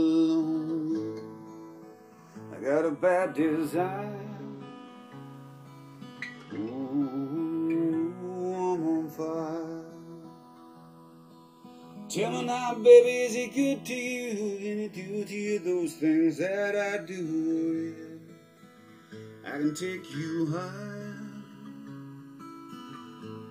alone? I got a bad desire. Tell me now, baby, is he good to you? Can he do to you those things that I do? I can take you high.